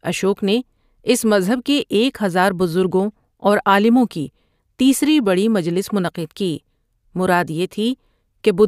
اشوک نے اس مذہب کے ایک ہزار بزرگوں اور عالموں کی تیسری بڑی مجلس منعقد کی مراد یہ تھی کہ بدھ